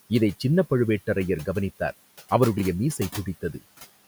இதைச் சின்னப்பழுவேட்டரையர் கவனித்தார் அவருடைய மீசை துடித்தது.